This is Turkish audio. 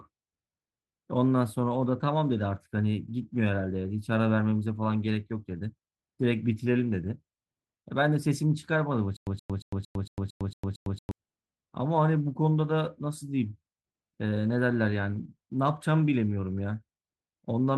Ondan sonra o da tamam dedi artık hani gitmiyor herhalde. dedi. Hiç ara vermemize falan gerek yok dedi. Direkt bitirelim dedi. E, Ben de sesimi çıkarmadım Ama hani bu konuda da nasıl diyeyim e, ne derler yani ne yapacağımı bilemiyorum ya. Ondan